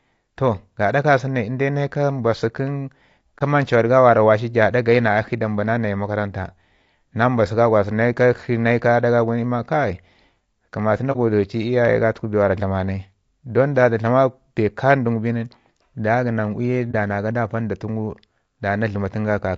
toh gaɗa kasən ne ne kau mbasu kə kamanchud ga mi waci ja dagayi na akshi damba nan nayi makaranta na mbasu ka naikakshi naika aɗa ga gun ima kai kamantatu na godeti iyaye ga, dlama bee ka dən bin da iyu ke da na gadava nda tunu da na dləmatən ga ka